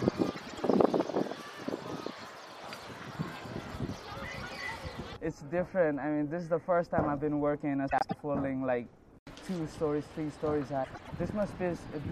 different. I mean, this is the first time I've been working a scaffolding like two stories, three stories high. This must be,